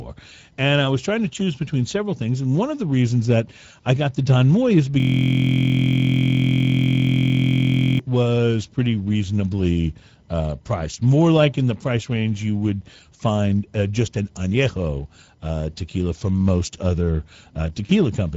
and I was trying to choose between several things. And one of the reasons that I got the Don Moy is it was pretty reasonably uh, price, more like in the price range you would find uh, just an añejo uh, tequila from most other uh, tequila companies.